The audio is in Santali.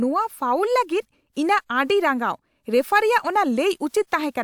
ᱱᱚᱣᱟ ᱯᱷᱟᱣᱩᱞ ᱞᱟᱹᱜᱤᱫ ᱤᱧᱟᱜ ᱟᱹᱰᱤ ᱨᱟᱸᱜᱟᱣ ! ᱨᱮᱯᱷᱟᱨᱤᱭᱟᱜ ᱚᱱᱟ ᱞᱟᱹᱭ ᱩᱪᱤᱛ ᱛᱟᱦᱮᱠᱟᱱᱟ